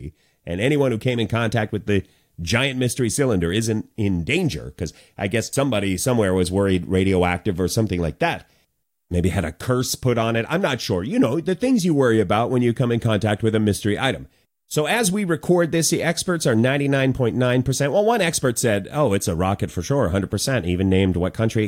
and anyone who came in contact with the giant mystery cylinder isn't in danger because I guess somebody somewhere was worried radioactive or something like that. Maybe had a curse put on it. I'm not sure. You know, the things you worry about when you come in contact with a mystery item. So, as we record this, the experts are 99.9%. Well, one expert said, oh, it's a rocket for sure, 100%, even named what country it